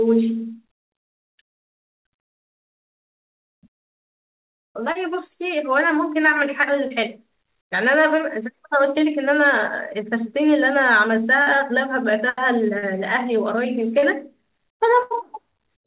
قولي والله بصي هو انا ممكن اعمل حاجه للحلو يعني انا بم... زي ما انا قلت لك ان انا الفساتين اللي انا عملتها اغلبها بعتها ل- لاهلي وقرايبي وكده فانا